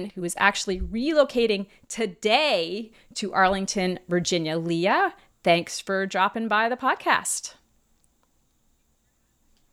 who is actually relocating today to Arlington, Virginia. Leah, thanks for dropping by the podcast.